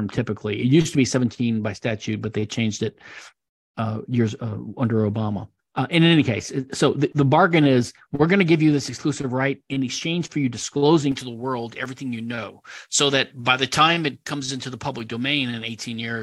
typically. It used to be 17 by statute, but they changed it uh, years uh, under Obama. Uh, in any case, so the, the bargain is we're going to give you this exclusive right in exchange for you disclosing to the world everything you know, so that by the time it comes into the public domain in 18 years,